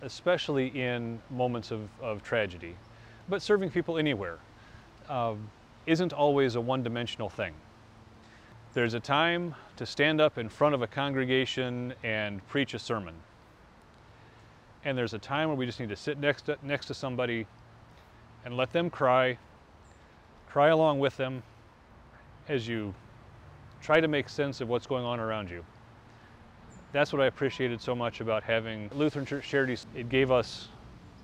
especially in moments of, of tragedy, but serving people anywhere, uh, isn't always a one-dimensional thing. There's a time to stand up in front of a congregation and preach a sermon. And there's a time where we just need to sit next to, next to somebody and let them cry, cry along with them as you try to make sense of what's going on around you. That's what I appreciated so much about having Lutheran Church Charities. It gave us